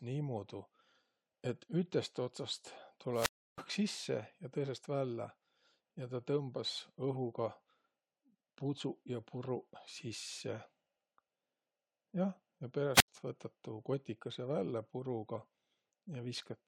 niimuudu, et ütest otsast sisse ja tõõsõst vällä. Ja tä tõmbas õhuga pudsuq ja puruq sisse. Jah, ja peräst võtat tuu kotikõsõ vällä puruga ja viskat